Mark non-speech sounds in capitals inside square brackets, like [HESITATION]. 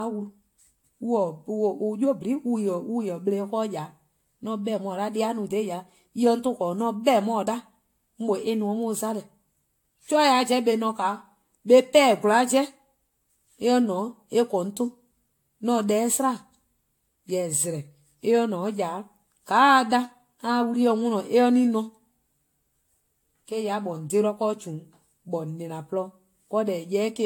wlu [HESITATION] :mor 'nynuu: :nyene [HESITATION] ta-uh-a ble 'de yard 'on se 'beh-dih 'on 'ye :ao' deh a no-a dha yard eh se 'on 'ton :korn 'o 'on se 'beh-dih: on 'ye :ao' 'da, 'mor :mor eh no-dih 'on :mona'. 'Chore-a 'jeh :mor eh :ne 'o eh 'pehn-dih 'zorn :mor no :ao' eh :korn 'on 'ton, 'on se deh-' 'sla-dih:. Jorwor: :zleh, :mor eh :ne 'de yard, :ka a 'ye-a 'da 'd a 'ye-a wlu+-dih worn-dih eh se :ne. Eh-: 'ya 'de :mor :on :dhe-dih 'de :chuu 'di :on :na-dih :porluh-dih, deh :eh ya-rh 'de